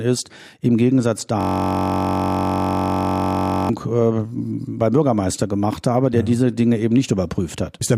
ist, im Gegensatz dazu, äh, beim Bürgermeister gemacht habe, der ja. diese Dinge eben nicht überprüft hat. Ist denn